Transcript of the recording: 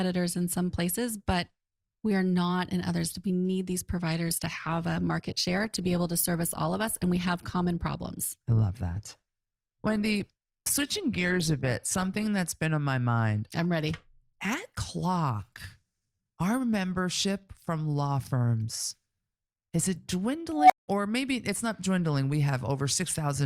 competitors in some places, but we are not in others. We need these providers to have a market share to be able to service all of us, and we have common problems. I love that. Wendy, switching gears a bit, something that's been on my mind. I'm ready. At CLOC, our membership from law firms is it dwindling or maybe it's not dwindling we have over 6000